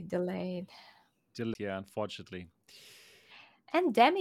delayed. Delayed, yeah, unfortunately. And Demeo